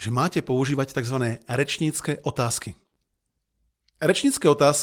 že máte používať tzv. rečnícke otázky. Rečnícke otázky,